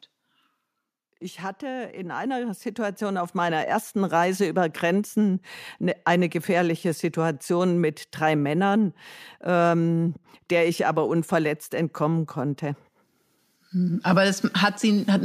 Ich hatte in einer Situation auf meiner ersten Reise über Grenzen ne, eine gefährliche Situation mit drei Männern, ähm, der ich aber unverletzt entkommen konnte. Hm, aber das hat sie hat